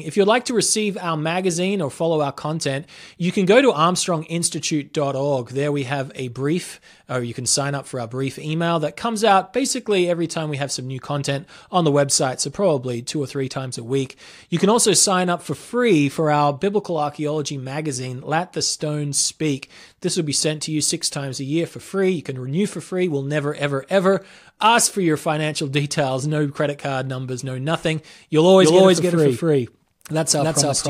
If you'd like to receive our magazine or follow our content, you can go to armstronginstitute.org. There we have a brief, or you can sign up for our brief email that comes out basically every time we have some new content on the website, so probably two or three times a week. You can also sign up for free for our biblical archaeology magazine, Let the Stone Speak. This will be sent to you six times a year for free. You can renew for free. We'll never, ever, ever ask for your financial details, no credit card numbers, no nothing. You'll always get it for free. That's our promise to